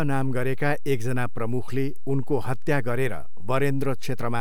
नाम गरेका एकजना प्रमुखले उनको हत्या गरेर वरेन्द्र क्षेत्रमाथि